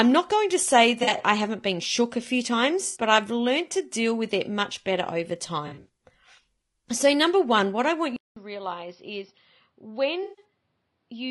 I'm not going to say that I haven't been shook a few times, but I've learned to deal with it much better over time. So, number one, what I want you to realize is when you